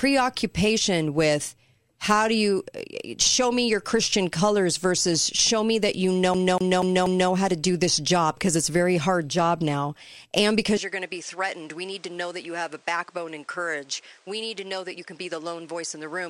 preoccupation with how do you show me your Christian colors versus show me that you know how to do this job because it's a very hard job now. And because you're going to be threatened, we need to know that you have a backbone and courage. We need to know that you can be the lone voice in the room is more important